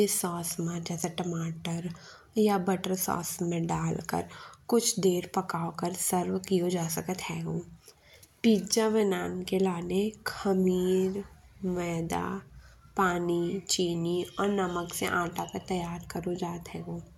भी सॉस मा जैसे टमाटर या बटर सॉस मे डाल कर, कुछ देर पकाओ कर सर्व कियो जा सकत हेगो। पिज्जा बनान के लाने खमीर मैदा पानी चीनी और नमक से आटा को तैयार करो जात हेगो।